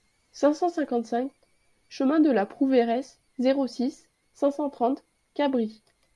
cinq cent cinquante-cinq chemin de la Prouveiresse, zéro six, cinq cent trente, Cabris